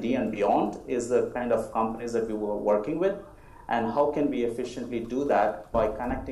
D and beyond is the kind of companies that we were working with. And how can we efficiently do that by connecting